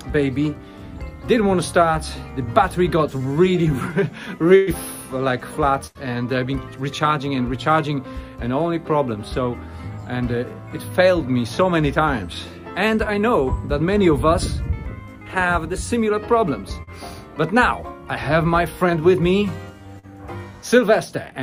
baby, didn't want to start, the battery got really, really like flat and I've been recharging and recharging and only problem. So and uh, it failed me so many times. And I know that many of us have the similar problems. But now I have my friend with me, Sylvester,